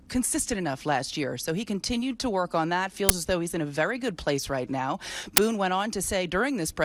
consistent enough last year. So he continued to work on that, feels as though he's in a very good place right now. Boone went on to say during this press